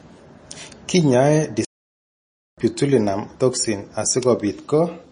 Kinyaee botulinum toxin asikobit ko